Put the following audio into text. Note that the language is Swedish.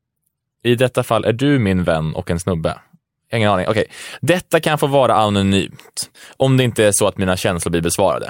I detta fall är du min vän och en snubbe. Ingen aning. Okej. Detta kan få vara anonymt. Om det inte är så att mina känslor blir besvarade.